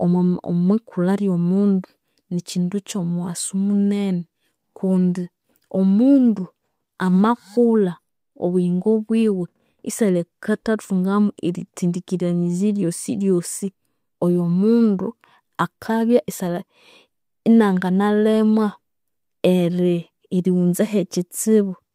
omwikulha lyomundu nikyindu kyomughasu munene. Kundi omundu amakulha obuyingo bwiwe isali akathathungamu erikiriranizya eryosiryosi. Oyo omundu akabya inanginalemwa erighunzahu ekyitsibu